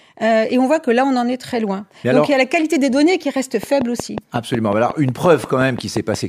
Euh, et on voit que là, on en est très loin. Donc il y a la qualité des données qui reste faible aussi. Absolument. Alors une preuve quand même qu'il s'est passé